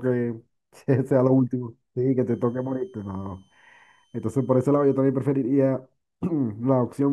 toque, que sea lo último, sí, que te toque morirte, no. no, no. Entonces por ese lado yo también preferiría la opción